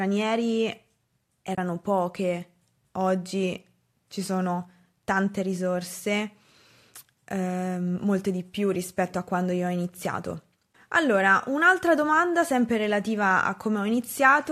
stranieri erano poche, oggi ci sono tante risorse, ehm, molte di più rispetto a quando io ho iniziato. Allora, un'altra domanda sempre relativa a come ho iniziato